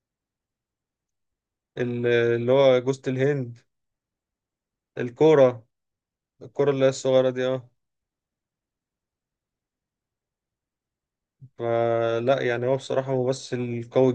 ال- اللي هو جوزة الهند الكورة الكورة اللي هي الصغيرة دي اه فلا يعني هو بصراحة ممثل قوي